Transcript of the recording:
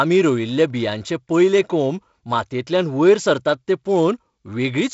आमी रोयिल्ल्या बियांचे पयले कोंब मातयेंतल्यान वयर सरतात ते पळोवन वेगळीच